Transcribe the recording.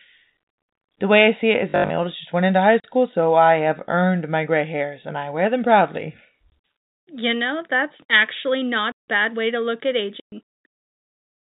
The way I see it is that my oldest just went into high school, so I have earned my gray hairs and I wear them proudly. You know, that's actually not bad way to look at aging.